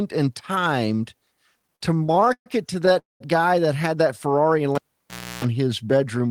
and timed to market to that guy that had that Ferrari and on his bedroom